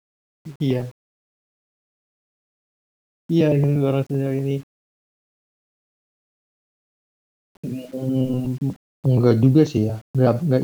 iya iya yang dua orang senior ini Hmm, enggak juga sih ya enggak enggak